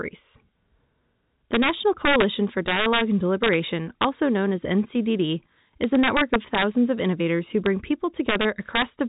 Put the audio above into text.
Breese. The National Coalition for Dialogue and Deliberation, also known as NCDD, is a network of thousands of innovators who bring people together across